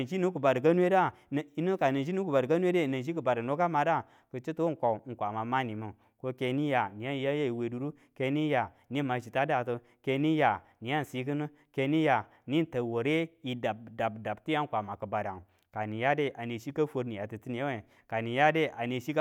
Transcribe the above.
nanchi ibu kibadu ka nweda, ka nan chi nibu kibadu ka nwede, nan chi nibu ki badu nibu ka mada kichitu ng kwama mani nimin koka niya niyar yayu we duru, ke niya nima chita datu keniya niyang sikinu, keniya niyang ta ware dab, dab, dab tiyang kwama kibadangu. Kani yade ane chika fwar niya titiniyewe, kani yade ane chi ka